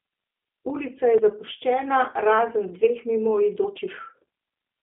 Ulica je zapuščena, razen dveh mimoidočih.